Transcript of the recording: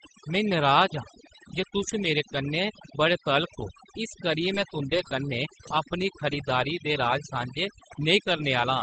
में नराज आं जे तुस मेरे कन्नै बड़े तलख ओ इस करियै में तुंʼदे कन्नै अपनी खरीदारी दे राज़ सांझे नेईं करने आह्‌ली